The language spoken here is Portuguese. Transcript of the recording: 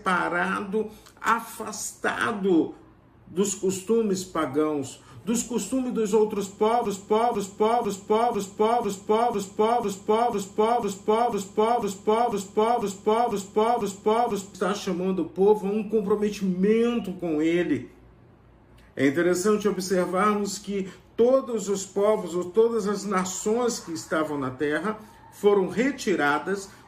separado, afastado dos costumes pagãos, dos costumes dos outros povos está chamando o povo a um comprometimento com Ele. É interessante observarmos que todos os povos ou todas as nações que estavam na terra foram retiradas